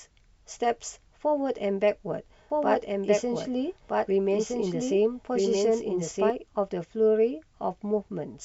steps forward and backward but essentially remains in the same position in spite of the flurry of movements